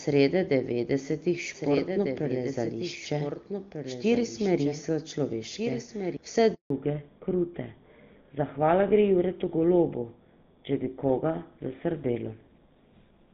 srede devetdesetih športno plezališče, štiri smeri so človeške, vse druge krute, zahvala gre Juretu Golobu, če bi koga zasrbelo.